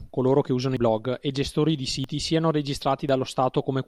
- coloro che usano blog -, e gestori di siti siano registrati dallo Stato come